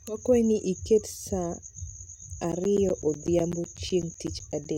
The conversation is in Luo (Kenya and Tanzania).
Wakwayi ni iket sa 2:00 odhiambo, chieng' Tich Adek